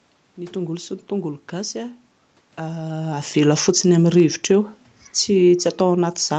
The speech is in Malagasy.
Ny tongolo sy ny tongolo gasy avela fotsiny amin'ny rivotra eo, tsy hatao anaty